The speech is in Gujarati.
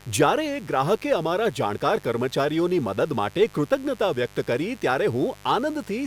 જ્યારે એક ગ્રાહકે અમારા જાણકાર કર્મચારીઓની મદદ માટે કૃતજ્ઞતા વ્યક્ત કરી ત્યારે હું આનંદથી